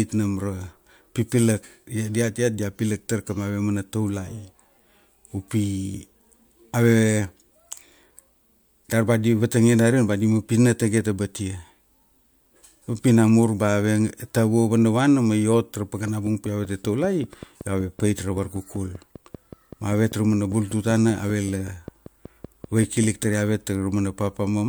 nam ra pipilak pi diat iat dia pilak tar kamave mana taulai upi ave dar ba di vatangia dari ba pi na tagete batia upi namur ba tavua vanavana ma ot ra pakana bung pi aveta taulai io ave pait ra varkukul. Avet raumana bul tutana avela vaikilik taria avet taraumana papa mama